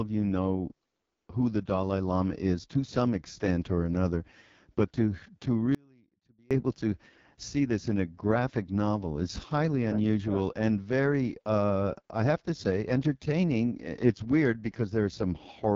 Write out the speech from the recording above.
of you know who the Dalai Lama is to some extent or another, but to to really able to see this in a graphic novel is highly unusual and very, uh, I have to say, entertaining. It's weird because there's some